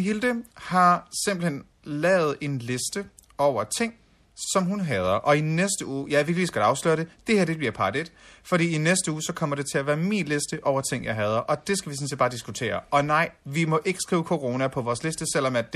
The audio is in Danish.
Brunhilde har simpelthen lavet en liste over ting, som hun hader. Og i næste uge, ja, vi virkelig skal afsløre det, det her det bliver part 1, fordi i næste uge, så kommer det til at være min liste over ting, jeg hader, og det skal vi sådan set bare diskutere. Og nej, vi må ikke skrive corona på vores liste, selvom at